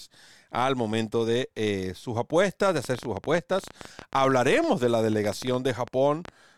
al momento de sus apuestas, de hacer sus apuestas. Hablaremos de la delegación de Japón.